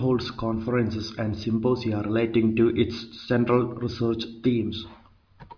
holds conferences and symposia relating to its central research themes.